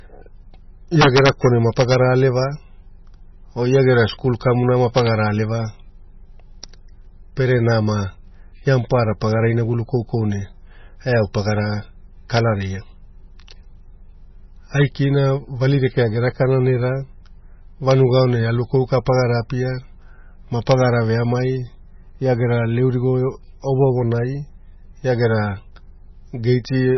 aleva, pere nama ia maparara pagara inagulu koukou ne eau pagara kalaria, aikina vali reka gerakana nera vanugana aonai alukou pagara apia mapagara veamai ia gera leu rigo ovoovonai ia gera geiti